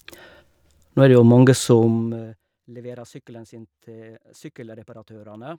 Nå er det jo mange som leverer sykkelen sin til sykkelreparatørene.